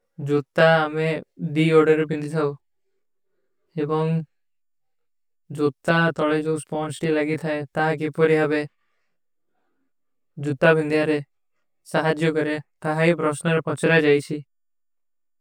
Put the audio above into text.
ଜୁତ୍ତା ଆମେଂ ଦୀ ଓଡର ପିଂଦିଲାଓ। ଏବଂଗ ଜୁତ୍ତା ତଲେ ଜୋ ସ୍ପଂସ ଟୀ ଲଗୀ ଥାଏ, ତାଏ କିପୋରୀ ହାବେ ଜୁତ୍ତା ପିଂଦିଲାରେ ସହାଜ୍ଯୋ କରେ, ତାଏ ହୈ ପ୍ରସ୍ଣରେ ପଚ୍ରା ଜାଈଚୀ।